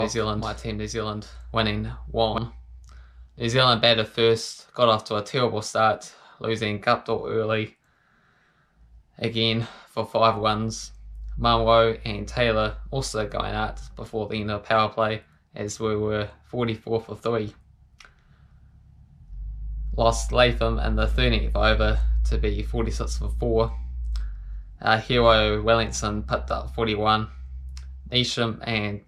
of my team New Zealand winning one. New Zealand batted first, got off to a terrible start, losing Guptill early again for five runs. and Taylor also going out before the end of power play as we were 44 for 3. Lost Latham in the 13th over to be 46 for 4. hero Wellington picked up 41 Neesham and